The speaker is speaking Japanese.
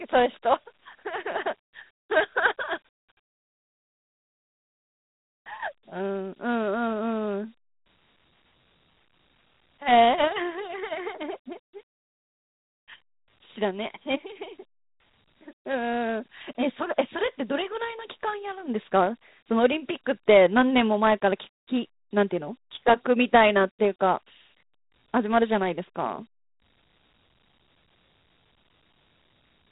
そういう人。うん、うん、うん、うん。へえ、知らね。うんえ、それ、え、それってどれぐらいの期間やるんですかそのオリンピックって何年も前からき、き、なんていうの企画みたいなっていうか、始まるじゃないですか。